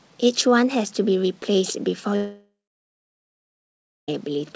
each one has to be replaced before reliability